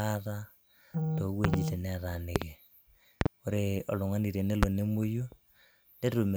lebaata too wuejitin netaaniki, ore oltungani tenelo nemuoyu, netum